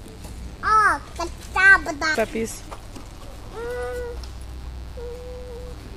oh pecah pada tapis hmm?